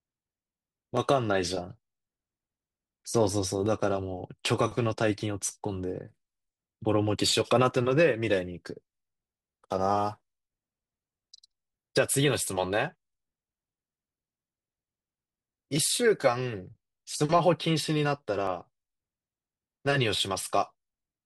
わかんないじゃん。そうそうそう。だからもう、巨額の大金を突っ込んで、ボロ儲けしようかなってので、未来に行く。かな。じゃあ次の質問ね。一週間、スマホ禁止になったら、何をしますか